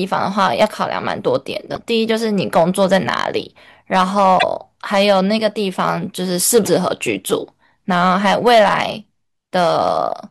方的话，要考量蛮多点的。第一就是你工作在哪里，然后还有那个地方就是适适合居住，然后还有未来的